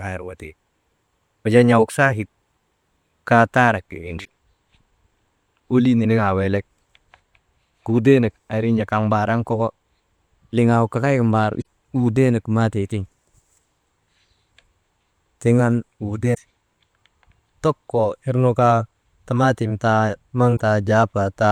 aa irgu ti, wujaa n̰awuk saakit taa kaa taarak indrii, kolii niniŋaa weelek, ŋuŋudeenak aa orŋoo nu jaa kaŋ mbaar an koko liŋaagu kakayka mbaar ŋudeenak maa tee tiŋ, tiŋ an ŋudeenak ti, tokkoo irnu kaa tamaatim taa, maŋaa taa jafaa taa